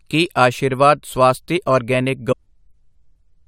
Ki Aashirvaad Svasti organic